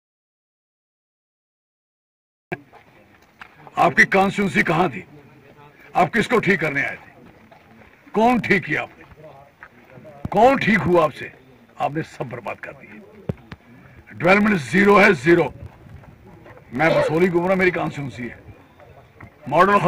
है आपकी कॉन्स्टिट्यूंसी कहाँ थी आप किसको ठीक करने आए थे कौन ठीक किया आपने कौन ठीक हुआ आपसे आपने सब बर्बाद कर दिए डेवलपमेंट जीरो है जीरो मैं बसोली घूम रहा मेरी कॉन्स्टिट्यूंसी है मॉडर्न